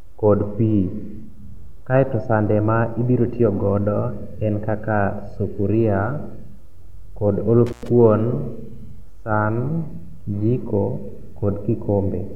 kod pi kaeto sande maibirotiyogodo en kaka sufuria kod oluth kuon, san, kijiko kod kikombe.